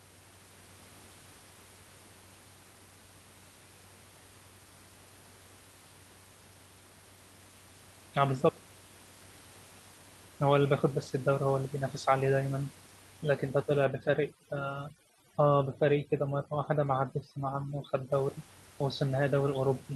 يعني بالظبط هو اللي بياخد بس الدوري هو اللي بينافس عليه دايما لكن ده طلع بفريق اه آه، بفريق كده مرة واحدة ما عدتش مع عنه وخد دوري ووصل النهائي دوري أوروبي